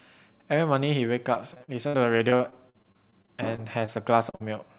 every morning he wake ups listen to the radio and has a glass of milk